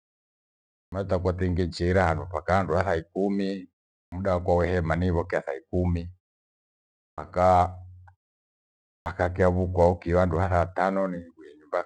Ndima takwa tingi nchiira handu kwaka handu ha thaikumi muda wakwa hema nivokia thaa ikumi mpaka- mpaka kyavuko wahu ikihandu wo thaa tano niighwie nyumba